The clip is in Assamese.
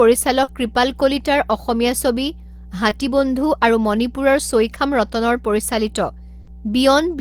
পৰিচালক কৃপাল কলিতাৰ অসমীয়া ছবি হাতীবন্ধু আৰু মনিপুৰৰ ছৈখাম ৰতনৰ পৰিচালিত বিয়ণ্ড